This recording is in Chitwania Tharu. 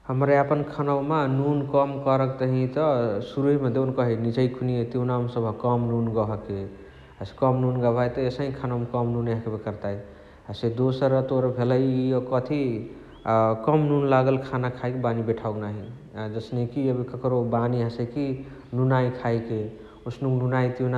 हमरा यापन खानवम नुन कम करके तहिय त सुरुहिमा देहुन कही निझै खुनिय तिउनावाम सबहा कम नुना गहके । हसे कम नुना गहबही त एसही खानवमा कम नुन हखबे करताइ । हसे दोसर तोर भेलाई इय कथी कम नुन लागल खाना खाएके बानी बेठावेके नाही । जस्ने कि एबे ककरो बानी हसै कि नुनाइ खाएके । ओस्नुका नुनै तिउना